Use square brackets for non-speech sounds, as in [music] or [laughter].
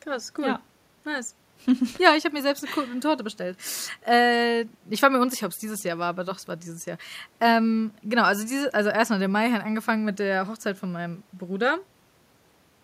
Krass, cool. Ja. Nice. [laughs] ja, ich habe mir selbst eine, eine Torte bestellt. Äh, ich war mir unsicher, ob es dieses Jahr war, aber doch, es war dieses Jahr. Ähm, genau, also, diese, also erstmal, der Mai hat angefangen mit der Hochzeit von meinem Bruder.